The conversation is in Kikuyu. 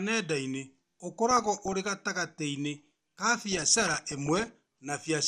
nenda-inĩ ũkoragwo ũrĩ gatagatĩ ka biacara ĩmwe na biacara